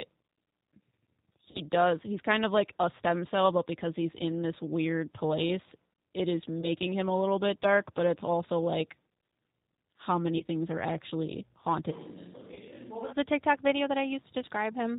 he does. He's kind of like a stem cell, but because he's in this weird place, it is making him a little bit dark, but it's also like how many things are actually haunted in this location. What was the TikTok video that I used to describe him?